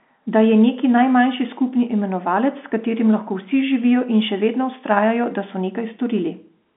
Da je neki najmanjši skupni imenovalec, s katerim lahko vsi živijo in še vedno vztrajajo, da so nekaj storili.